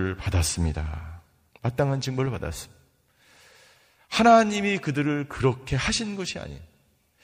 받았습니다. 마땅한 징벌을 받았습니다. 하나님이 그들을 그렇게 하신 것이 아닌